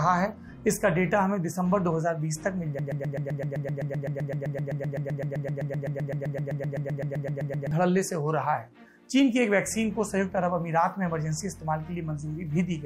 है इसका डेटा हमें दिसंबर 2020 तक मिल धड़ल्ले से हो रहा है चीन की एक वैक्सीन को संयुक्त अरब अमीरात में इमरजेंसी इस्तेमाल के लिए मंजूरी भी दी